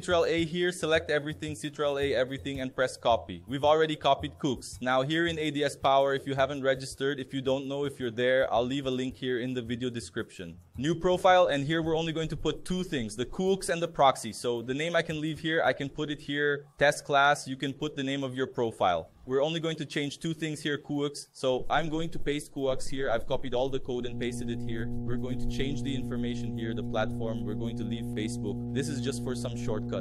Ctrl A here, select everything, Ctrl A everything and press copy. We've already copied cookies. Now here in ADS Power, if you haven't registered, if you don't know if you're there, I'll leave a link here in in the video description. New profile, and here we're only going to put two things, the cookies and the proxy. So the name I can leave here, I can put it here, test class, you can put the name of your profile. We're only going to change two things here, cookies. So I'm going to paste cookies here. I've copied all the code and pasted it here. We're going to change the information here, the platform. We're going to leave Facebook. This is just for some shortcuts,